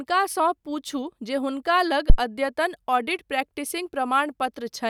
हुनकासँ पूछू जे हुनका लग अद्यतन ऑडिट प्रैक्टिसिंग प्रमाण पत्र